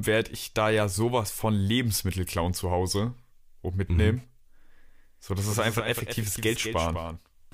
werde ich da ja sowas von Lebensmittel klauen zu Hause und mitnehmen. Mhm. So, das ist einfach effektives Geld sparen.